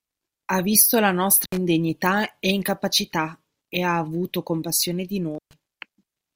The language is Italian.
Ha visto la nostra indegnità e incapacità ed ha avuto compassione di noi.